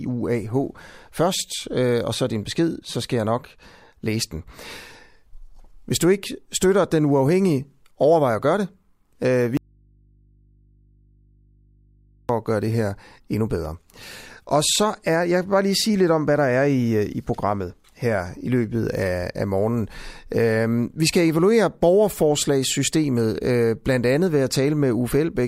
D-U-A-H, først, og så din besked, så skal jeg nok læse den. Hvis du ikke støtter den uafhængige, overvej at gøre det. Vi for at gøre det her endnu bedre. Og så er, jeg vil bare lige sige lidt om, hvad der er i, i programmet her i løbet af, af morgenen. Øhm, vi skal evaluere borgerforslagssystemet, øh, blandt andet ved at tale med Uffe Elbæk,